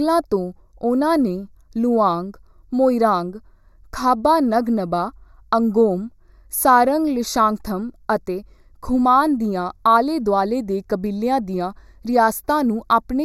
ਤੋਂ ਉਹਨਾਂ ਨੇ ਲੁਵਾਂਗ, ਮੋਇਰਾਂਗ, ਖਾਬਾ ਨਗਨਬਾ, ਅੰਗੋਮ, ਸਾਰੰਗ ਲੀਸ਼ੈਂਗਥਮ ਅਤੇ ਖੁਮਾਨ ਦੀਆਂ ਆਲੇ ਦੁਆਲੇ ਦੇ ਕਬੀਲਿਆਂ ਦੀਆਂ ਰਿਆਸਤਾਂ ਨੂੰ ਆਪਣੇ